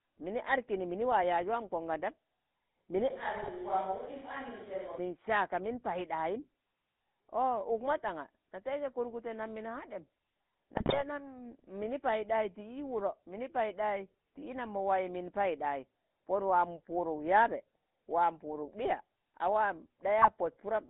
mini ad kini mini waa yạaz waam kon kandam mini aduk waam mo wuɗin ɓaan min tedgo min sạa ka min Paiɗayim. ọo ukma tanga na taije kurgute nam min haɗem, nate nam mini Paiɗai tii wudo, mini Paidai ti i nam mo wai min Paiɗai. Pon waam puuduk ya̱abe, waam puuduk ɓiya a waam ɗa ya Pod Pudam